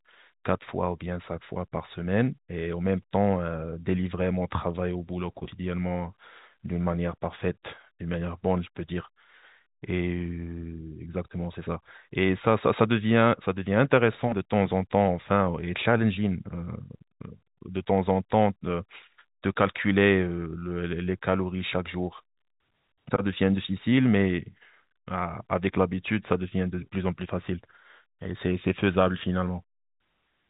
quatre fois ou bien cinq fois par semaine et en même temps euh, délivrer mon travail au boulot quotidiennement d'une manière parfaite, d'une manière bonne, je peux dire. Et euh, exactement, c'est ça. Et ça, ça, ça devient, ça devient intéressant de temps en temps, enfin, et challenging. euh, de temps en temps de, de calculer euh, le- les calories chaque jour. Ça devient difficile, mais ah, avec l'habitude, ça devient de plus en plus facile. Et c'est, c'est faisable finalement.